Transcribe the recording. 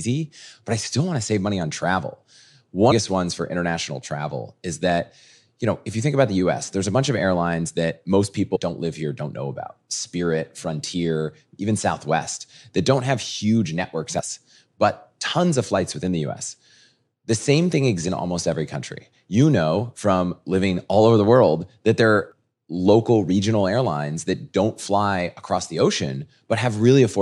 easy, but I still want to save money on travel. One biggest ones for international travel is that, you know, if you think about the US, there's a bunch of airlines that most people don't live here don't know about Spirit, Frontier, even Southwest, that don't have huge networks US but tons of flights within the US. The same thing exists in almost every country. You know from living all over the world that there are local regional airlines that don't fly across the ocean, but have really